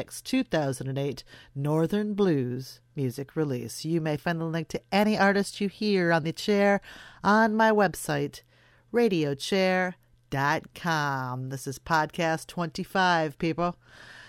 2008 Northern Blues music release. You may find the link to any artist you hear on the chair on my website, radiochair.com. This is podcast 25, people.